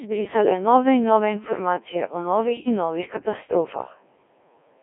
izbrisale nove in nove informacije o novih in novih katastrofah.